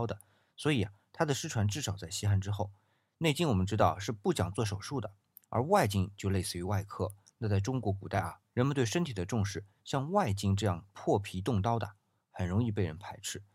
的。所以啊，它的失传至少在西汉之后。内经我们知道是不讲做手术的，而外经就类似于外科。那在中国古代啊，人们对身体的重视，像外经这样破皮动刀的，很容易被人排斥。